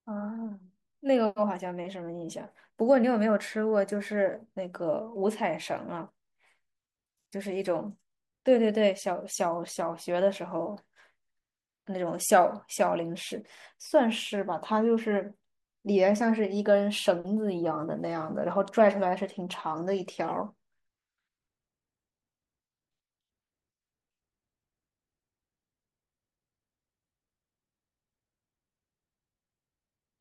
啊，那个我好像没什么印象。不过你有没有吃过就是那个五彩绳啊？就是一种，对对对，小小小学的时候那种小小零食，算是吧，它就是里边像是一根绳子一样的那样的，然后拽出来是挺长的一条儿